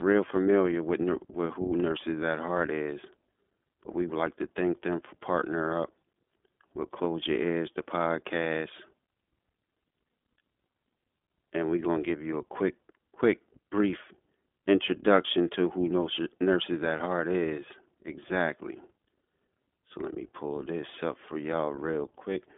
real familiar with, with who Nurses at Heart is. But we would like to thank them for partnering up with Close Your Ears, the podcast. And we're going to give you a quick, quick, brief introduction to who Nurses at Heart is. Exactly. So let me pull this up for y'all real quick.